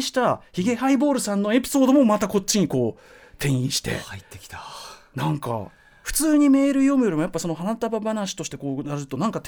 したヒゲハイボールさんのエピソードもまたこっちにこう転移して入ってきたなんか普通にメール読むよりもやっぱその花束話としてこうなるとなんか転